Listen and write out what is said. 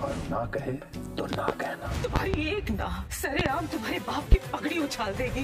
और ना कहे तो ना कहना तुम्हारी एक ना सरे आम तुम्हारे बाप की पगड़ी उछाल देगी